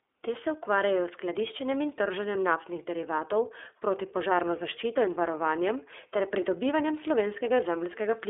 Te se ukvarjajo s skladiščenjem in trženjem naftnih derivatov, protipožarno zaščito in varovanjem ter pridobivanjem slovenskega zemeljskega